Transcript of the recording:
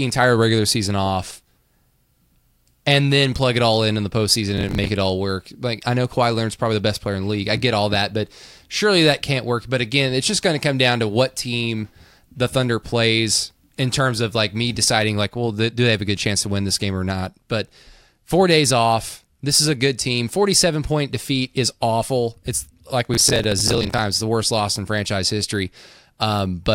entire regular season off and then plug it all in in the postseason and make it all work. Like I know Kawhi Leonard's probably the best player in the league. I get all that, but surely that can't work. But again, it's just going to come down to what team the Thunder plays in terms of like me deciding like, well, do they have a good chance to win this game or not? But four days off. This is a good team. 47 point defeat is awful. It's like we said a zillion times, the worst loss in franchise history. Um,